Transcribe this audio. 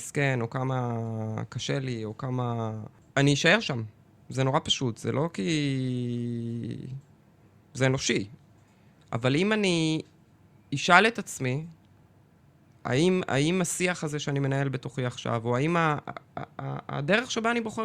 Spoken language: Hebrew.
מסכן, או כמה קשה לי, או כמה... אני אשאר שם. זה נורא פשוט, זה לא כי... זה אנושי. אבל אם אני אשאל את עצמי, האם, האם השיח הזה שאני מנהל בתוכי עכשיו, או האם ה, ה, ה, הדרך שבה אני בוחר